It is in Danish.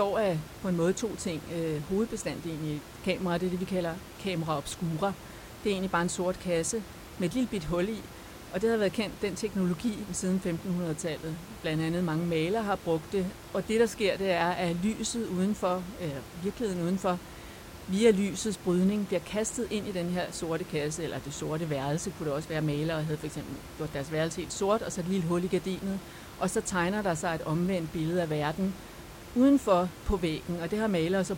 af på en måde to ting. Øh, hovedbestanddelen i kameraet, det er det, vi kalder kamera obscura. Det er egentlig bare en sort kasse med et lille bit hul i, og det har været kendt den teknologi siden 1500-tallet. Blandt andet mange malere har brugt det, og det der sker, det er, at lyset udenfor, øh, virkeligheden udenfor, via lysets brydning bliver kastet ind i den her sorte kasse, eller det sorte værelse, kunne det også være malere, havde for eksempel gjort deres værelse helt sort, og så et lille hul i gardinet, og så tegner der sig et omvendt billede af verden, udenfor på væggen, og det har malere så